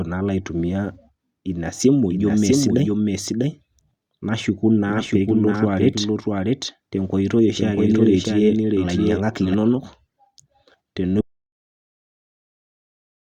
naa alo aitumia ina simu ijo meesidai nashuku naa peekilotu aret, tenkoitoi oshiake niretie ilainyang'ak linonok, tenepukunye